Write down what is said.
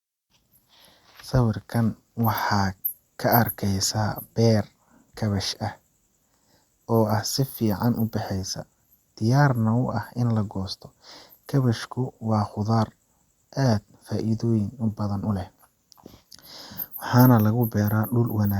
Sawirkan waxaad ka arkaysaa beer kaabash ah oo si fiican u bexeysa, diyaarna u ah in la goosto. Kaabashku waa khudrad aad u faa’iidoyon badan u leh, waxaana lagu beeraa dhul